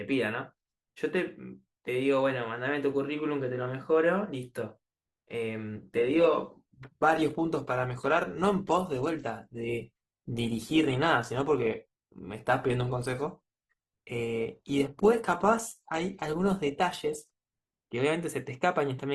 pida, ¿no? Yo te, te digo, bueno, mandame tu currículum que te lo mejoro, listo. Eh, te digo varios puntos para mejorar, no en pos de vuelta, de dirigir ni nada, sino porque me estás pidiendo un consejo. Eh, y después, capaz, hay algunos detalles que obviamente se te escapan y está bien